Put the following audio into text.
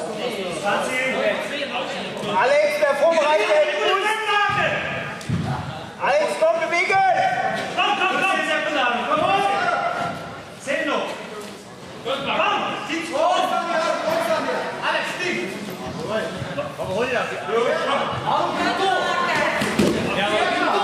20. Alex, der Vorbereiter. Alex, komm, bewegen! Gib's hoch! Alex, stieg! Komm, hol dir das! Komm, Vito! Ja,